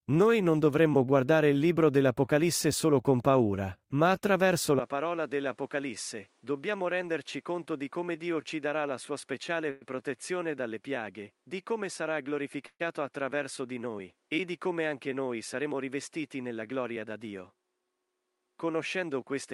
Noi non dovremmo guardare il libro dell'Apocalisse solo con paura, ma attraverso la parola dell'Apocalisse dobbiamo renderci conto di come Dio ci darà la sua speciale protezione dalle piaghe, di come sarà glorificato attraverso di noi, e di come anche noi saremo rivestiti nella gloria da Dio. Conoscendo queste cose,